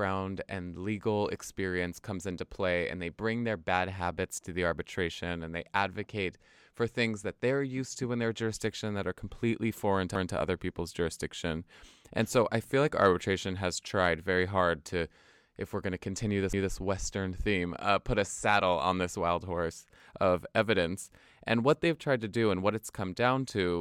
background and legal experience comes into play, and they bring their bad habits to the arbitration and they advocate for things that they're used to in their jurisdiction that are completely foreign to other people's jurisdiction. And so I feel like arbitration has tried very hard to if we're going to continue this Western theme, uh, put a saddle on this wild horse of evidence. And what they've tried to do and what it's come down to